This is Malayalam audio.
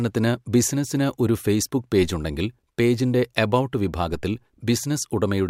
ബിസിനസ്സിന് ഒരു ഫേസ്ബുക്ക് പേജ് ഉണ്ടെങ്കിൽ, പേജിന്റെ 'എബൌട്ട്' വിഭാഗത്തിൽ ബിസിനസ്സ് ഉടമയുടെ